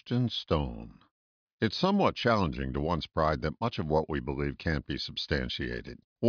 in stone. It's somewhat challenging to one's pride that much of what we believe can't be substantiated